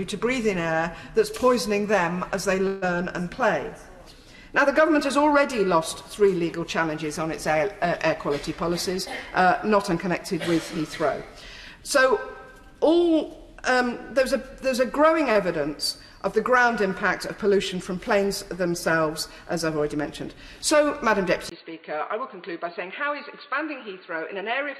to breathe in air that's poisoning them as they learn and play. Now, the government has already lost three legal challenges on its air, uh, air quality policies, uh, not unconnected with Heathrow. So, all um, there's, a, there's a growing evidence of the ground impact of pollution from planes themselves, as I've already mentioned. So, Madam Deputy Speaker, I will conclude by saying how is expanding Heathrow in an area of the country